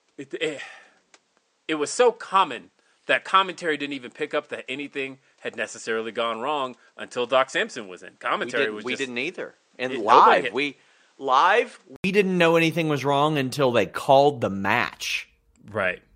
it, it, eh, it was so common that commentary didn't even pick up that anything had necessarily gone wrong until Doc Sampson was in. Commentary we didn't, was we just, didn't either. And it, live we live we didn't know anything was wrong until they called the match. Right.